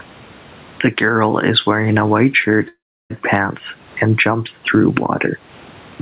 The girl is wearing a white shirt red pants, and jumps through water.